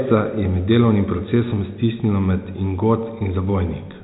je med delovnim procesom stisnilo med ingot in zabojnik.